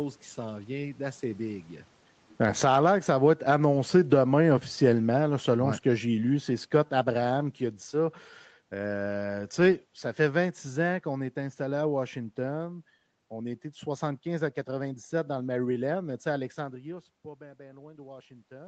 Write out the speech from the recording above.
qui s'en vient d'assez big. Ça a l'air que ça va être annoncé demain officiellement, selon ce que j'ai lu. C'est Scott Abraham qui a dit ça. Euh, tu sais, ça fait 26 ans qu'on est installé à Washington. On était de 75 à 97 dans le Maryland, mais tu sais, Alexandria, c'est pas bien ben loin de Washington.